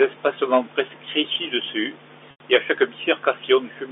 espacements prescrits ci-dessus et à chaque bifurcation du